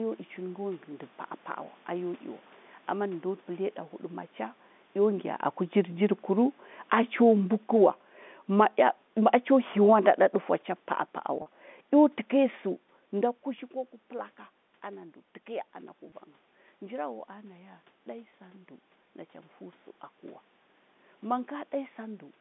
yo i chul ngawa ndə ndə pa apa a wa, a yo i wa. Amma ndə do pəliya ɗa huɗama cha, eo ngya aku jiri jirikuru, a cho mbukə wa. Ma ea a cho hiwanda ɗa ɗufwa cha pa apa a wa. Eo təkəya səu nda kushiu ko u pəla ka ana ndəu təkəya ana kuvangha. Njirawawa a na ya, ɗa nyi sa ndəu, nacha ngə fəu səu aku wua. Ma ngə ka ɗa nyi sa ndəu,